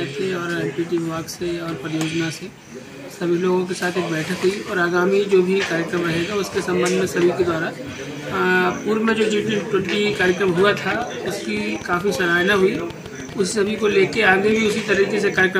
थे और एम विभाग से और परियोजना से सभी लोगों के साथ एक बैठक हुई और आगामी जो भी कार्यक्रम रहेगा उसके संबंध में सभी के द्वारा पूर्व में जो जी ट्वेंटी कार्यक्रम हुआ था उसकी काफ़ी सराहना हुई उस सभी को लेके आगे भी उसी तरीके से कार्यक्रम